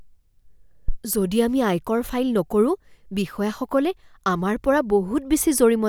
যদি আমি আয়কৰ ফাইল নকৰোঁ, বিষয়াসকলে আমাৰ পৰা বহুত বেছি জৰিমনা